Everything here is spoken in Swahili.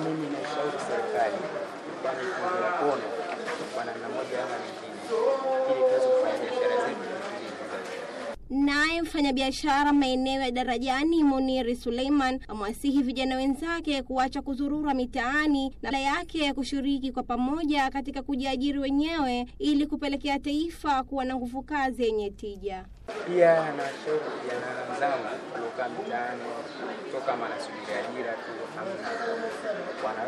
mimi, nashauri serikali wana mkono kwa namna moja ama nyingine Naye mfanyabiashara maeneo ya Darajani Muniri Suleiman amewasihi vijana wenzake kuacha kuzurura mitaani na yake kushiriki kwa pamoja katika kujiajiri wenyewe ili kupelekea taifa kuwa na nguvu kazi yenye tija. Pia nawashauri vijana wenzangu waliokaa mitaani, sio kama anasubiri ajira tu, Wanaweza